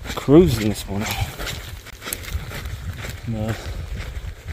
cruising this morning. Uh,